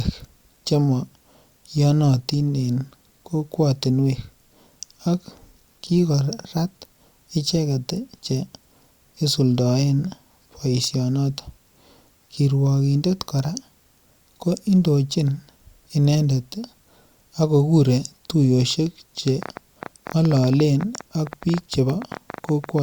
chemaiyanatin en kokuatinuek ak kikoyon icheket cheisuldaen boisionotonkiruakindet kora kondochin inendet ih akokure tuyosiek cheng'lalen ak bik chebo